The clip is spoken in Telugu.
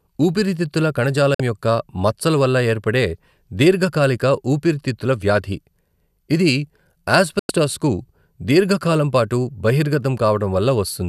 ఊపిరితిత్తుల కణజాలం యొక్క మచ్చల వల్ల ఏర్పడే దీర్ఘకాలిక ఊపిరితిత్తుల వ్యాధి, ఇది ఆస్బెస్టాస్కు దీర్ఘ కాలం పాటు బహిర్గతం కావడం వల్ల వస్తుంది.